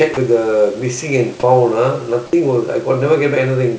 with the missing and found ah nothing will I never get back anything